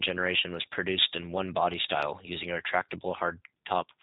generation was produced in one body style, using a retractable hardtop